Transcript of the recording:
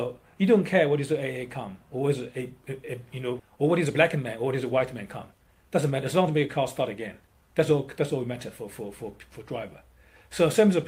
you don't care what is the AA come or what is a, a, a you know or what is a black man or what is a white man come. Doesn't matter. As long as make a car start again. That's all. That's all we matter for for for for driver. So same as a